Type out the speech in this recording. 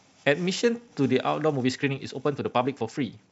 admission to the outdoor movie screening is open to the public for free